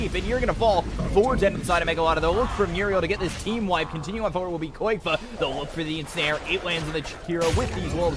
deep, and you're going to fall. Forward dead inside of Mega-Lada. They'll look for Muriel to get this team wipe. Continue on forward will be Koifa. They'll look for the ensnare. It lands in the Chikira with these wolves,